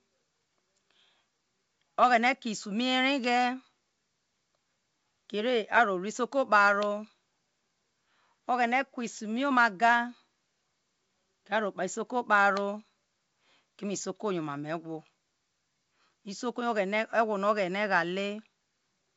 ogheme ke isu mi ereghe kere ro luisoko kpere o̱ghe̱ne̱ kuisu mi oma ga kere okpai isoko kparo kee isoko yo̱ oma mo̱ egwo isoko yo̱ egwo no o̱ghe̱ne̱ o̱ghale̱